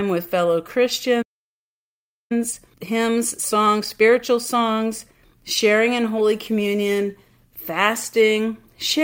with fellow Christians, hymns, songs, spiritual songs, sharing in Holy Communion fasting, sharing